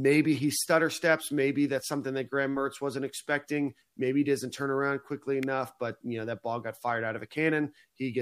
Maybe he stutter steps. Maybe that's something that Graham Mertz wasn't expecting. Maybe he doesn't turn around quickly enough. But you know that ball got fired out of a cannon. He